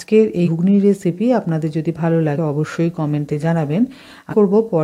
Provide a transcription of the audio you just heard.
আজকের এই ঘুগনির রেসিপি আপনাদের যদি ভালো লাগে অবশ্যই কমেন্টে জানাবেন করব পরে